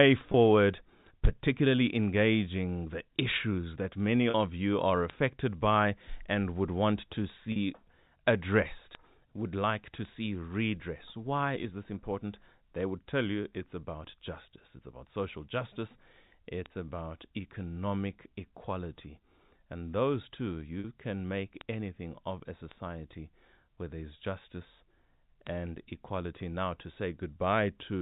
forward, particularly engaging the issues that many of you are affected by and would want to see addressed would like to see redress. Why is this important? They would tell you it's about justice, it's about social justice, it's about economic equality. And those two, you can make anything of a society where there's justice and equality. Now, to say goodbye to